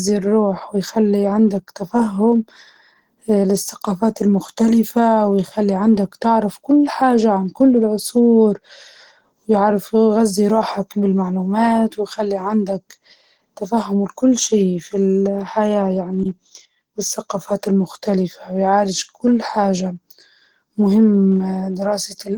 يعطينا فهم عميق للثقافة الإنسانية، ويفتح لنا آفاق جديدة للتفكير، ونقدر نتعلمه منه عن التاريخ، والحياة،